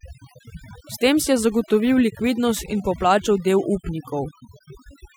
S tem si je zagotovil likvidnost in poplačal del upnikov.